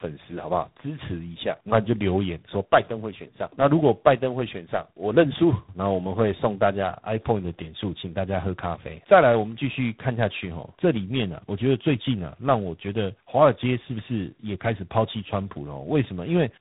粉丝好不好？支持一下，那你就留言说拜登会选上。那如果拜登会选上，我认输。那我们。会送大家 iPoint 的点数，请大家喝咖啡。再来，我们继续看下去哈。这里面呢，我觉得最近呢，让我觉得华尔街是不是也开始抛弃川普了？为什么？因为